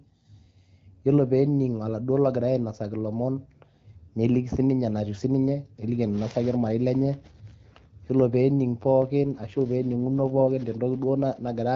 Yiolo peening' oladuoo logirae ainosaki ilomon neliki sininye enatiu sininye, neliki enatiu ormarei lenye. yiolo peening' pookin ashu pening'uno pookin tentoki duo nagira